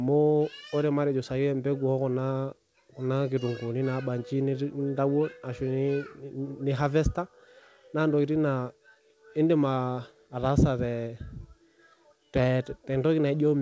amu ore matejo sahi embeguu ekuna kitunguuni naabaji nintawuo ashu nihavesta naa ntokitin naa edim ataasa tee ntoki naijio mia